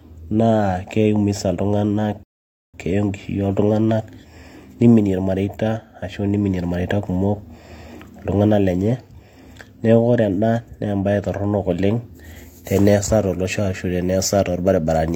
naa keiumisa iltung'anak keya enkishui oltung'anak niminie irmareita ashu niminie irmareita kumok iltung'ana lenye neeku ore ena naa embaye torronok oleng teneesa tolosho ashu teneesa torbaribarani.